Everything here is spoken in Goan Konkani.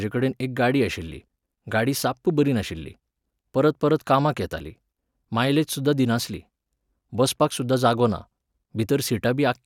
कडेन एक गाडी आशिल्ली. गाडी साप्प बरी नाशिल्ली. परत परत कामाक येताली. मायलेज सुद्दांदिनासली. बसपाक सुद्दां जागो ना, भितर सिटां बी आख्खीं